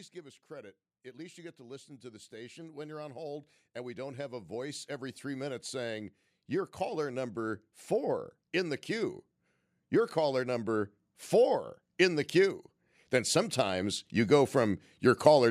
give us credit at least you get to listen to the station when you're on hold, and we don't have a voice every three minutes saying, Your caller number four in the queue. Your caller number four in the queue. Then sometimes you go from your caller